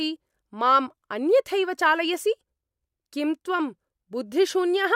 मां अन्यथैव चालयसि? किं त्वं बुद्धिशून्यः?